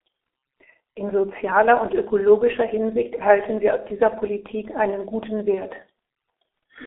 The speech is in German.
In sozialer und ökologischer Hinsicht erhalten wir aus dieser Politik einen guten Wert.